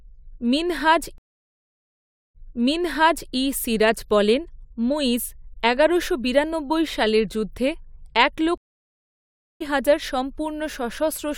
মিনহাজ ই সিরাজ বলেন, মুইজ এগারোশো বিরানব্বই সালের যুদ্ধে, একলক্ষ কুড়িহাজার সম্পূর্ণ সশস্ত্র